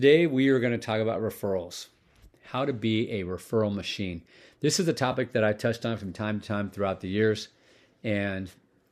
Today, we are going to talk about referrals, how to be a referral machine. This is a topic that I touched on from time to time throughout the years. And